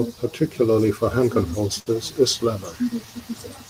particularly for handgun holsters, is leather.